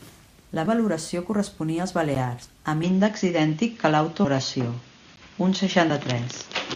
La valoració corresponia als balears, amb índex idèntic que l'autovaloració, un seixanta-tres.